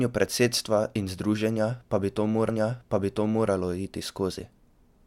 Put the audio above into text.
predsedstva in združenja, pa bi to moralo iti skozi.